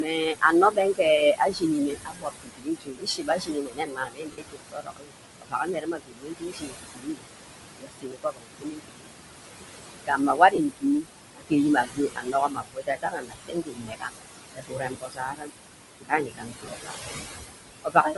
mmeh anor-beh ngear ashimi-meh nne anim nde-chi usorock enwe, ovack wi-remna good wey nde shini-meh age-gear ire igam wor ari- nigaer, agear mme aso anogho mme afu ida-dan onor atteh ngo imegam mmeh ku rem ke osoil arim nge ari-niga-ma igaer ovack, ovack